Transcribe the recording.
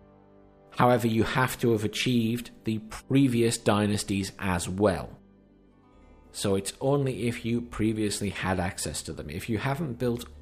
However, you have to have achieved the previous dynasties as well. So it's only if you previously had access to them. If you haven't built